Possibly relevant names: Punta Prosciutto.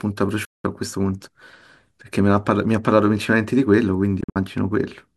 appunto a prosciutto a questo punto, perché me l'ha parla- mi ha parlato principalmente di quello, quindi immagino quello.